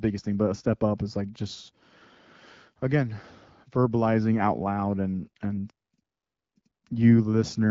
biggest thing, but a step up is like just again verbalizing out loud and and you listener